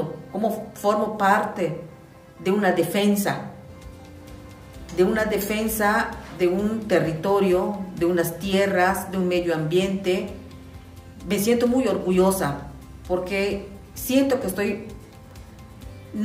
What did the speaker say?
como formo parte de una defensa, de una defensa de un territorio, de unas tierras, de un medio ambiente. Me siento muy orgullosa porque siento que estoy,